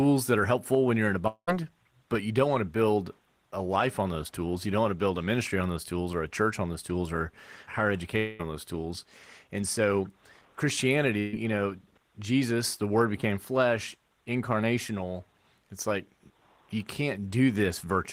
tools that are helpful when you're in a bind, but you don't want to build a life on those tools. You don't want to build a ministry on those tools or a church on those tools or higher education on those tools. And so Christianity, you know, Jesus, the word became flesh, incarnational. It's like you can't do this virtually.